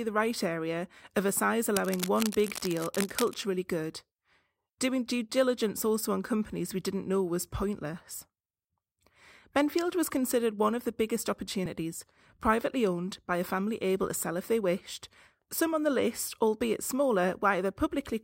the right area, of a size allowing one big deal, and culturally good. Doing due diligence also on companies we didn't know was pointless. Benfield was considered one of the biggest opportunities, privately owned by a family able to sell if they wished, some on the list, albeit smaller, were either publicly